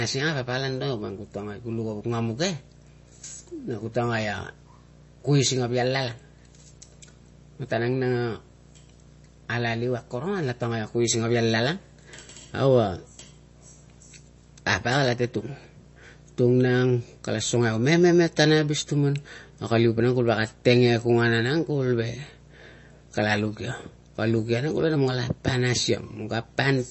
asiang a papa kala antok iau ta, iwang, ku luk na vuk ngamu ke na ku tangai a kuis i ngavia lal ang. Na tan ang ala liu akorong, ala tangai na kuis i ngavia lal ang, au a papa kalate tung, tung nang kala songo iau, me, me, me tana abis tuman! Aka liu vanang kuvul ve ka teng ia e kungana nang kuvul ve kala luk ia. Ka luk ia nang, kuvul ve nemlong kala pan asiang. Nemlong ka pan,